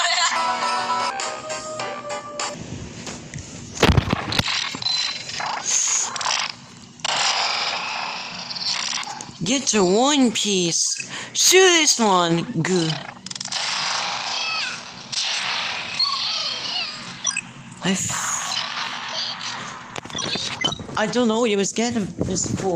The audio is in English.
Get to one piece. Shoot this one. Good. I. I don't know what you were scared of this for.